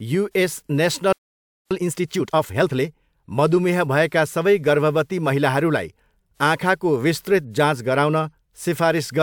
US national institute of हेल्थले मधुमेह भएका सबै गर्भवती महिलाहरूलाई आँखाको विस्तृत जाँच गराउन सिफारिस